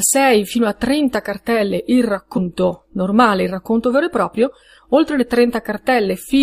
6 fino a 30 cartelle il racconto normale, il racconto vero e proprio, oltre le 30 cartelle fino